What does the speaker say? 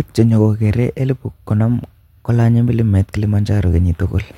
chenyokokere 50,000 kolonye mlimet Kilimanjaro kenyit tugul.